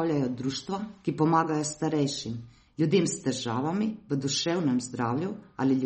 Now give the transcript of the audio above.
društva, ki pomagajo starejšim, ljudem s težavami v duševnem zdravju ali